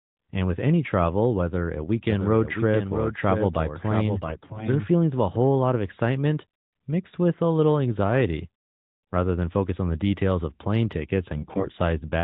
And with any travel, whether a weekend road trip or travel by plane, there are feelings of a whole lot of excitement mixed with a little anxiety. Rather than focus on the details of plane tickets and quart sized